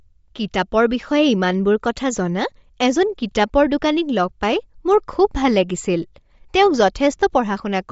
কিতাপৰ বিষয়ে ইমানবোৰ কথা জনা এজন কিতাপৰ দোকানীক লগ পাই মোৰ খুব ভাল লাগিছিল। তেওঁক যথেষ্ট পঢ়া শুনা